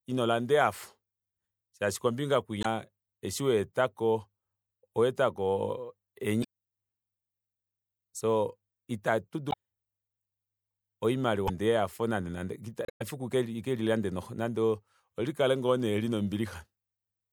ino landa ehafo shaashi kombinga kwinya eshi waetako owaetako enyeme soo ita tudulu oimaliwa yalanda ehafo nande nande efiku ike lilande noxo nande olikale ngoo nee lina ombilixa